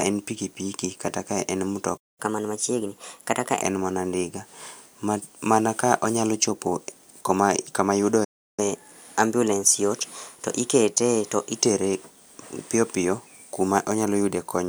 en piki piki kata ka en mtoka man machiegni kata ka en mana ndiga. Mana ka onyalo chopo koma kama yuodoe ambiulens yot to ikete e to itere piyopiyo kuma onyalo yude kony